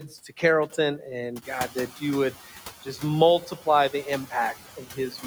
to Carrollton, and God, that you would just multiply the impact of his